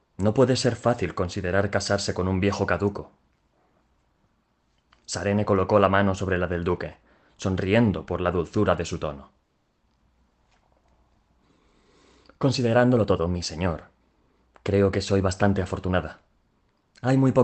No puede ser fácil considerar casarse con un viejo caduco. Sarene colocó la mano sobre la del duque, sonriendo por la dulzura de su tono. Considerándolo todo, mi señor, creo que soy bastante afortunada. Hay muy